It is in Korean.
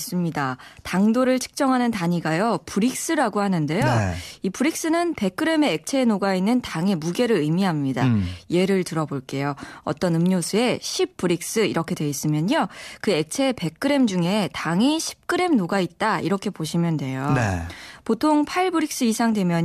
있습니다. 당도를 측정하는 단위가요. 브릭스라고 하는데요. 네. 이 브릭스는 100g의 액체에 녹아 있는 당의 무게를 의미합니다. 음. 예를 들어 볼게요. 어떤 음료수에 10 브릭스 이렇게 돼 있으면요. 그 액체 100g 중에 당이 10g 5g 녹아 있다 이렇게 보시면 돼요. 네. 보통 8브릭스 이상 되면요,